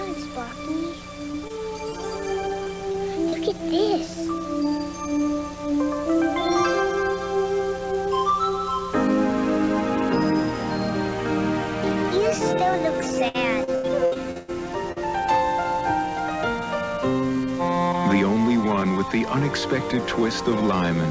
on, Sparky. Look at this. the unexpected twist of Lyman.